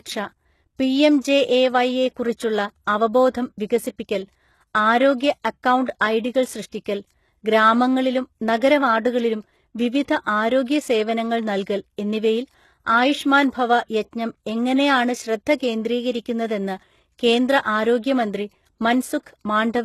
PM JAY യെക്കുറിച്ചുള്ള അവബോധം വികസിപ്പിക്കൽ, ആരോഗ്യ അക്കൗണ്ട് ഐഡികൾ സൃഷ്ടിക്കൽ, ഗ്രാമങ്ങളിലും നഗര വാർഡുകളിലും വിവിധ ആരോഗ്യ സേവനങ്ങൾ നൽകൽ എന്നിവയിൽ ആയുഷ്മാൻ ഭവ യജ്ഞം എങ്ങനെയാണു ശ്രദ്ധ കേന്ദ്രീകരിക്കുന്നതെന്നു കേന്ദ്ര ആരോഗ്യമന്ത്രി മൻസുഖ് മാണ്ഡവ്യ